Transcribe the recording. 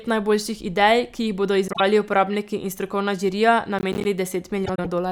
najboljših idej, ki jih bodo izbrali uporabniki in strokovna žirija, namenili deset milijonov